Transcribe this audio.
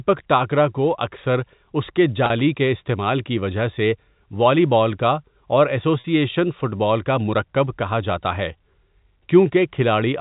ٹاکرا کو اکثر اس کے جالی کے استعمال کی وجہ سے، والی بال کا اور ایسوسی ایشن فٹ بال کا مرکب کہا جاتا ہے، کیونکہ کھلاڑی